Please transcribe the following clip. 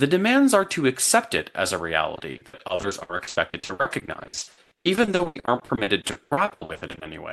the demands are to accept it as a reality that others are expected to recognize, even though we aren't permitted to grapple with it in any